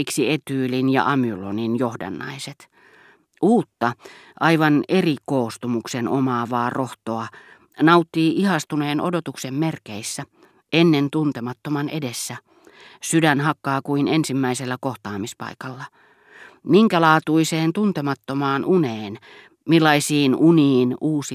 etyylin ja amylonin johdannaiset. Uutta, aivan eri koostumuksen omaavaa rohtoa nauttii ihastuneen odotuksen merkeissä, ennen tuntemattoman edessä. Sydän hakkaa kuin ensimmäisellä kohtaamispaikalla. Minkälaatuiseen tuntemattomaan uneen Millaisiin uniin uusi